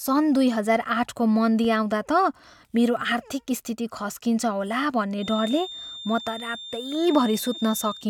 सन् दुई हजार आठको मन्दी आउँदा त मेरो आर्थिक स्थिति खस्किन्छ होला भन्ने डरले म त रातैभरि सुत्न सकिनँ।